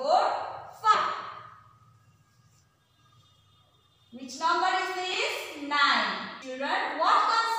before 5. Which number is this? 9. Children,